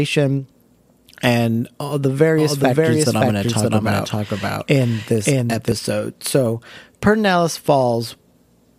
hydration and all the various factors that I'm going to talk about in this episode. So, Pedernales Falls